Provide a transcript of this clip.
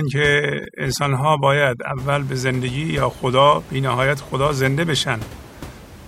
که انسان ها باید اول به زندگی یا خدا بی نهایت خدا زنده بشن